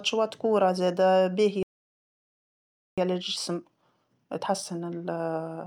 ماتشوات كوره زاده باهيه للجسم، تحسن